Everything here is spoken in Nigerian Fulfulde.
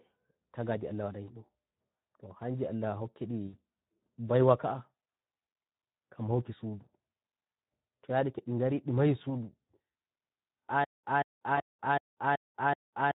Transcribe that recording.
taghandi allah wandhi ni ndunto hanji allah hokki ndi baiwa ka'a ka mahuki suduto yadake ndi gari ndi mahi suduan